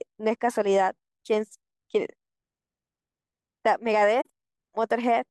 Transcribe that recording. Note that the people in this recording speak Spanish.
No es casualidad. ¿Quién, s- quién- ta- Megadeth, Motorhead,